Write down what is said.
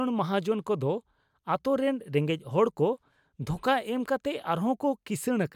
ᱢᱚᱦᱟᱡᱚᱱ ᱠᱚᱫᱚ ᱟᱛᱳ ᱨᱮᱱ ᱨᱮᱸᱜᱮᱡ ᱦᱚᱲᱠᱚ ᱫᱷᱚᱠᱟ ᱮᱢ ᱠᱟᱛᱮ ᱟᱨᱦᱚᱸᱠᱚ ᱠᱤᱥᱟᱬ